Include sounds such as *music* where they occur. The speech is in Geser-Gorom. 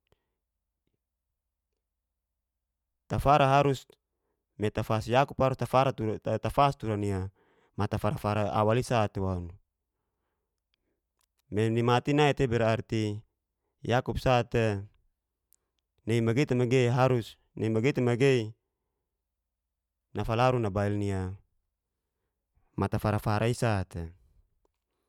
*unintelligible* tafas tura mata fara-fara'i awal'i sa'te walu, me nimata'i nai tei, yakup sa'te nei magei te magei harus *hesitation* nafalaru nabail ni'a mat fara-fara isa'te.